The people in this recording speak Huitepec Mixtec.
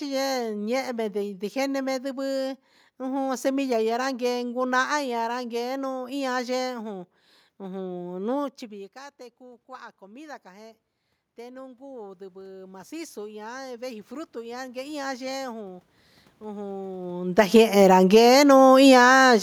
yee ehen ndehe gene ndegue ndivɨ semilla yeran guee gunahan me ran guee un ian yu quee un chi vii ca tecu cuaha comida caguee te un cuu sivi masisu ian ndei frutu iahn ndehi yee ujun ndejehe ra yee